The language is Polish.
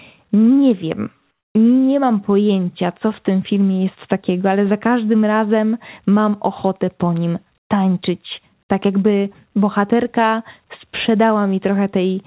Nie wiem, nie mam pojęcia, co w tym filmie jest takiego, ale za każdym razem mam ochotę po nim tańczyć. Tak jakby bohaterka sprzedała mi trochę tej